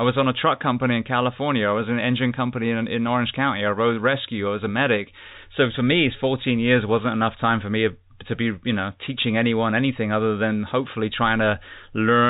was on a truck company in California. I was an engine company in, in Orange County. I rode rescue. I was a medic. So for me, 14 years wasn't enough time for me to be you know teaching anyone anything other than hopefully trying to learn